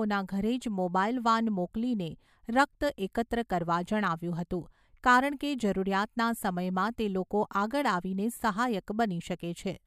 ઘરે જ mobile van મોકલીને રક્ત એકત્ર કરવા જણાવ્યું હતું, કારણ કે જરૂરિયાતના સમયમાં તે લોકો આગળ આવીને સહાયક બની શકે છે.